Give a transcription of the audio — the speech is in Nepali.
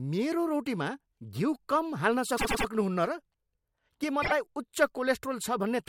मेरो रोटीमा घिउ कम हाल्न सक्नुहुन्न र? के मलाई उच्च कोलेस्ट्रोल छ भन्ने